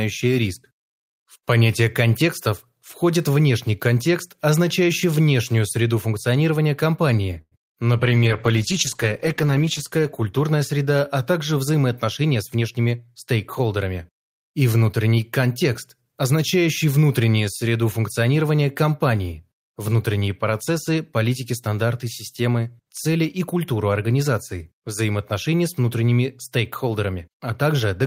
риск. В понятие контекстов входит внешний контекст, означающий внешнюю среду функционирования компании, например, политическая, экономическая, культурная среда, а также взаимоотношения с внешними стейкхолдерами, и внутренний контекст, означающий внутреннюю среду функционирования компании, внутренние процессы, политики, стандарты, системы, цели и культуру организации, взаимоотношения с внутренними стейкхолдерами, а также